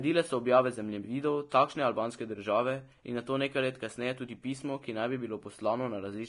Sledile so objave zemljevidov takšne albanske države in nato nekaj let kasneje tudi pismo, ki naj bi bilo poslano na različne